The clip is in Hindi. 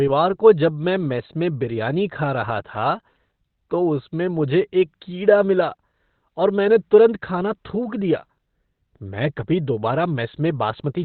रविवार को जब मैं मेस में बिरयानी खा रहा था, तो उसमें मुझे एक कीड़ा मिला और मैंने तुरंत खाना थूक दिया। मैं कभी दोबारा मेस में बासमती